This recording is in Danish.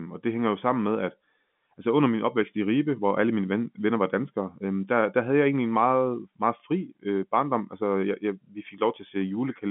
Og det hænger jo sammen med, at altså under min opvækst i Ribe, hvor alle mine ven, venner var danskere, øhm, der, der havde jeg egentlig en meget, meget fri øh, barndom. Altså jeg, jeg, vi fik lov til at se julekalender,